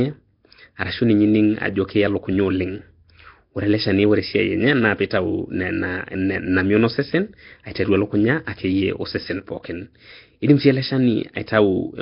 ashu elo nining ajo kiya elukuny oooleng. Ore ele shani esiai enye naa pitayu oo nena ina mion osesen aiteru elukunya akeyie osesen. Idim si ele shani aitayu